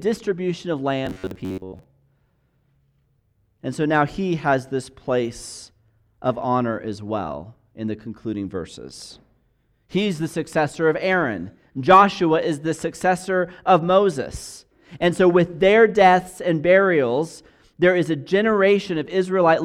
distribution of land for the people. And so now he has this place of honor as well in the concluding verses. He's the successor of Aaron. Joshua is the successor of Moses. And so, with their deaths and burials, there is a generation of Israelite